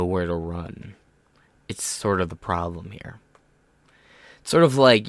to run it's sort of the problem here. It's sort of like